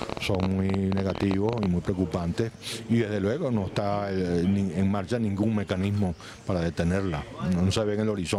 son muy negativos y muy preocupantes y desde luego no está eh, en marcha ningún mecanismo para detenerla. No se ve en el horizonte